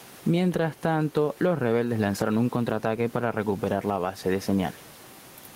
Mientras tanto, los rebeldes lanzaron un contraataque para recuperar la Base de Señal.